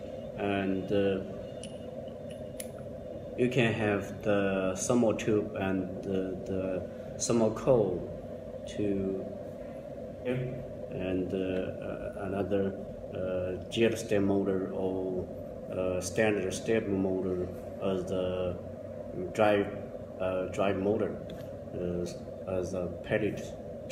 And you can have the thermal tube and the, the thermocouple to here and uh, another jet uh, step motor or uh, standard step motor as the drive uh, drive motor as a pellet